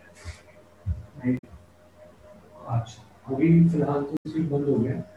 अभी फिलहाल तो सीट बंद हो गया